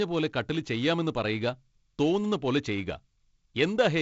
പോലെ കട്ടില് ചെയ്യാമെന്ന് പറയുക. തോന്നുന്ന പോലെ ചെയ്യുക. എന്താ ഹേ